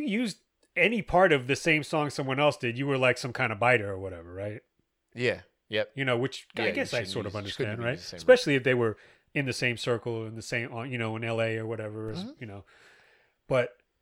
used any part of the same song someone else did, you were like some kind of biter or whatever, right? Yeah. Yep. You know, which yeah, I guess I sort use, of understand, right? Especially way. if they were in the same circle in the same, uh, you know, in LA or whatever, mm-hmm. you know. But